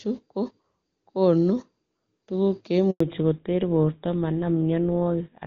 chuu ko kokon tuguk cheimuchii koterr portoo manam mionwogik